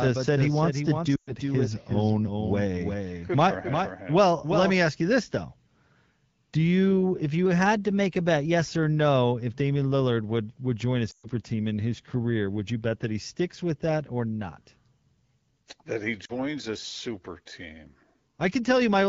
but uh, said he wants to do it his own way. Good My, for him. Well, let me ask you this though: Do you, if you had to make a bet, yes or no, if Damian Lillard would would join a super team in his career, would you bet that he sticks with that or not? That he joins a super team. I can tell you my